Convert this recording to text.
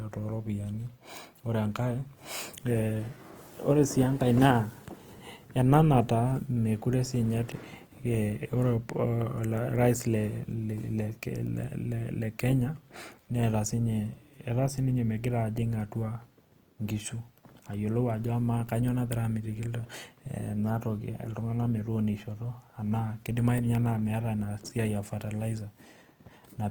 iropiyiani, ore sii enae naa ore orais lekenya naa etaa megira siininye ajing atua inkushu aiguraa tenaa kanyioo nagira amitiki iltunganak eunisho ,kidimayu ninye naa esiai e fertilizers